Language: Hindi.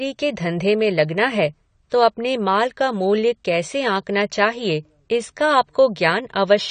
के धंधे में लगना है, तो अपने माल का मूल्य कैसे आँकना चाहिए, इसका आपको ज्ञान अवश्य